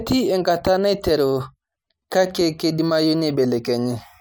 Ketii enkata naiteru kake keidimayu neibelekenyi